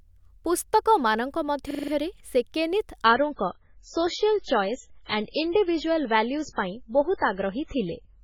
ପୁସ୍ତକମାନଙ୍କ ମଧ୍ୟରେ ସେ କେନିଥ୍‌ ଆରୋଙ୍କ 'social choice' and 'individual values' ପାଇଁ ବହୁତ ଆଗ୍ରହୀ ଥିଲେ ।